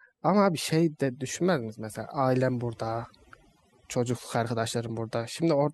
Ama bir şey de düşünmez misiniz Mesela ailem burada, çocukluk arkadaşlarım burada. Şimdi